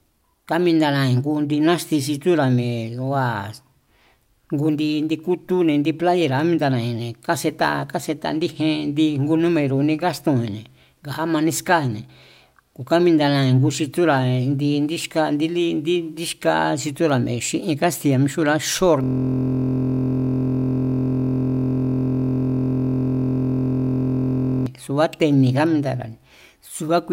Kámindanaji̱n ngu indi náxti xi tsúra̱ mi̱e̱ ngua̱ ngu indi kútú, indi pláyera̱ kámindanaji̱nne̱ káseta, káseta ngu indí je, número̱ indi ngáxtunji̱nne̱ nga ámanískáiji̱nne̱ ku̱ kamindanaji̱n ngu xi tsúra̱ indí xka, indí lí, indí xkáá xi tsúra̱ mi̱e̱ xi ien kástiya̱ mixúnra̱á shóo̱r subá teni̱ kámindara̱ne̱ subá kui